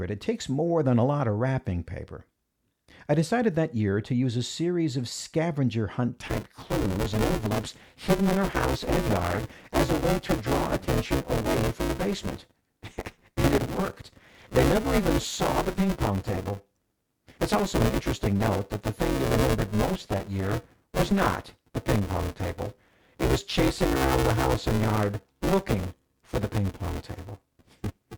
it takes more than a lot of wrapping paper. I decided that year to use a series of scavenger hunt type clues and envelopes hidden in our house and yard as a way to draw attention away from the basement. and it worked. They never even saw the ping pong table. It's also an interesting note that the thing they remembered most that year was not the ping pong table. It was chasing around the house and yard looking for the ping pong table.